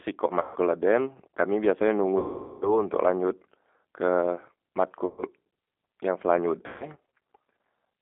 sikok matkul la dem kami biaso e nonggo ontok lanjot ke matkol yang selanjut e,